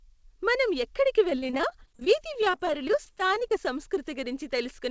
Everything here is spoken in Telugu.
మనం ఎక్కడికి వెళ్లినా వీధి వ్యాపారులు స్థానిక సంస్కృతి గురించి తెలుసుకునే